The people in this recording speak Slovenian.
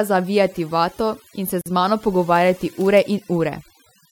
zavijati v vato in se z mano pogovarjati ure in ure.